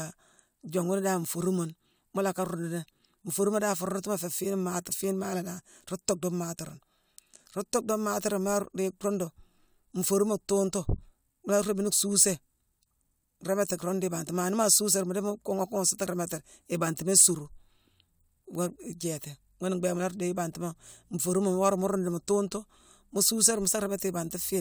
jonguni dan nfooru muune mu lacka ruunduni. Nfooruma dan fuu ruunduma féé fiine mmaati. Fiine maalé dan-ruu tuuckdu mmaati ruune. Ruu tuuckdu maati ruune mu la ruu-dééye ruundu nfooruma thuuntu, mu la réémini suuséé, rééméti ruundu ibanti. Maa nii ma suusé rii, mu dii mu koogho koogho suutu rééméti ri, ibantima issuru, iwoo jééti. Ghuna mbhééké mu la déye ibantima nfoorima worama mu ruunduni mu tuuntu, mu suusé ri mu sa réémati ibanti fiina